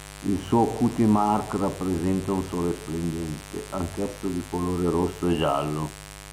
Il suo cutie mark rappresenta un sole splendente, anch'esso di colore rosso e giallo.